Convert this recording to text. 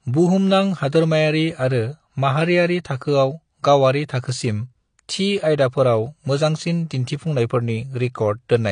बुहुमनां, हादोरमायारि आरो माहारियारि थाखोआव, गावारि थाखोसिम, थि आयदाफोराव मोजांसिन दिन्थिफुंनायफोरनि रिकॉर्ड दोन्नाय